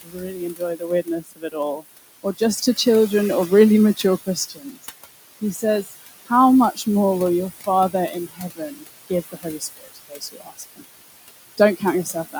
really enjoy the weirdness of it all, or just to children or really mature Christians. He says, How much more will your Father in heaven give the Holy Spirit to those who ask him? Don't count yourself